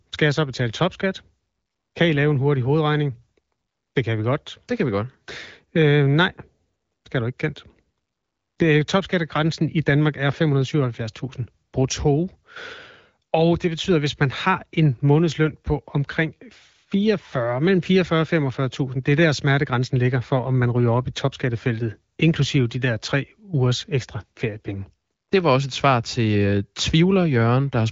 40.000. Skal jeg så betale topskat? Kan I lave en hurtig hovedregning? Det kan vi godt. Det kan vi godt. Øh, nej, skal du ikke, Kent. Det, topskattegrænsen i Danmark er 577.000 brutto. Og det betyder, at hvis man har en månedsløn på omkring 44, mellem 44 og 45.000. Det er der smertegrænsen ligger for, om man ryger op i topskattefeltet, inklusive de der tre ugers ekstra feriepenge. Det var også et svar til uh, Tvivler Jørgen, der har